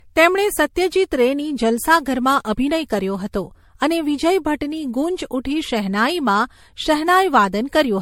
તેમણે સત્યજીત રેની 'જલસાઘર'માં અભિનય કર્યો હતો અને વિજય ભટ્ટની 'ગૂંજ ઊઠી શહનાઈ'માં શહનાઈવાદન કર્યું